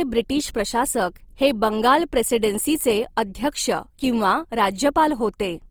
British प्रशासक हे 'बंगाल प्रेसिडेन्सी'चे अध्यक्ष किंवा राज्यपाल होते.